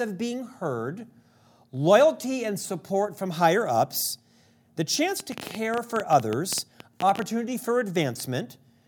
of being heard, loyalty and support from higher ups, the chance to care for others, opportunity for advancement,